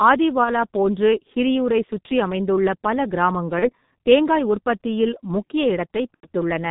ஆதிவாலா போன்று ஹிரியூரைச் சுற்றி அமைந்துள்ள பல கிராமங்கள் தேங்காய் உற்பத்தியில் முக்கிய இடத்தைப் பிடித்துள்ளன.